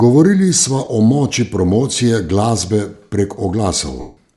Govorili sva o moči promocije glasbe prek oglasov.